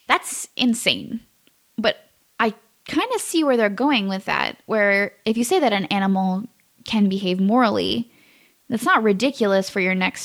That's insane. But I kind of see where they're going with that, where if you say that an animal can behave morally, it's not ridiculous for your next